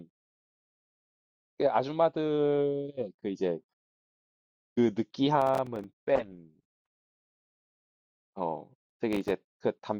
음. 그 아줌마들의 그 이제 그 느끼함은 뺀, 어, 되게 이제 그